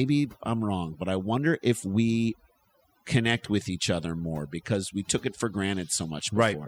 maybe I'm wrong, but I wonder if we connect with each other more because we took it for granted so much before. Right.